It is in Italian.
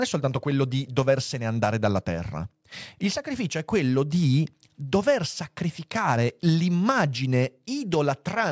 è soltanto quello di doversene andare dalla terra. Il sacrificio è quello di dover sacrificare l'immagine idolatrante